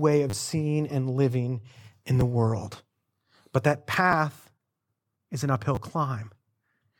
way of seeing and living in the world. But that path is an uphill climb.